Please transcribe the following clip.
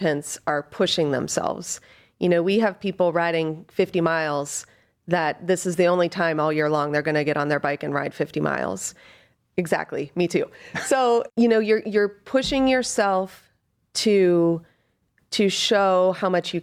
are pushing themselves. You know, we have people riding 50 miles that this is the only time all year long they're going to get on their bike and ride 50 miles. Exactly, me too. so, you know, you're you're pushing yourself to to show how much you